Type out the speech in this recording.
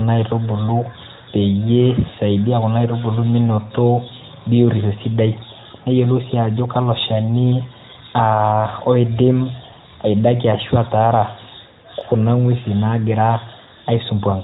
kuna aitubulu peyie isaidia kuna aitubulu menoto biyotishu sidai Neyiolou sii ajo kalo shani oidim obaiki ashu ataara kuna ngwesi naagira aisumbuan